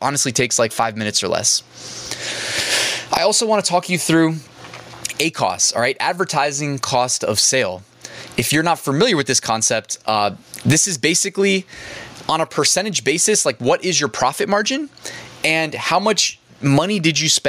honestly takes like five minutes or less. I also want to talk you through ACOS, all right? Advertising cost of sale. If you're not familiar with this concept, uh, this is basically on a percentage basis, like what is your profit margin and how much money did you spend